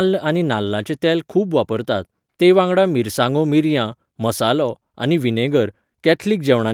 आनी नाल्लाचें तेल खूब वापरतात, तेवांगडा मिरसांगो मिरयां, मसालो, आनी व्हिनेगर, कॅथलिक जेवणांनी